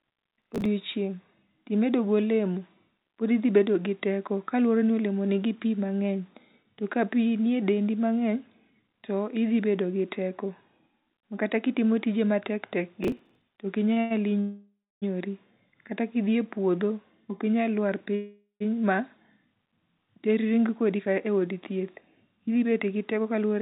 odiochieng' timedo golemo, podi idhibedo gi teko kaluwore ni olemo nigi pi mang'eny to ka pi nie dendi mang'eny to idhibedo gi teko ma kata kitimo tioje matek tek gi tokinyal hinyori kata kidhi e puodho, okinyaluar piny ma ring kodi e od thieth, idhibete gi teko kaluwore